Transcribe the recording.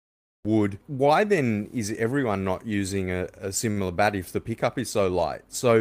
piece wood. Why then is everyone not using a, a similar bat if the pickup is so light? So,